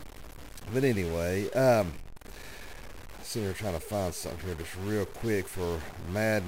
but anyway, um, sitting here trying to find something here just real quick for Mad